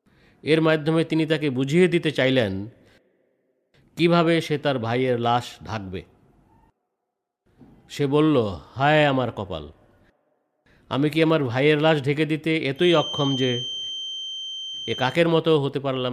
এর মাধ্যমে তিনি তাকে বুঝিয়ে দিতে চাইলেন কিভাবে সে তার ভাইয়ের লাশ ঢাকবে সে বলল হায় আমার কপাল আমি কি আমার ভাইয়ের লাশ ঢেকে দিতে এতই অক্ষম যে এ কাকের মতো হতে পারলাম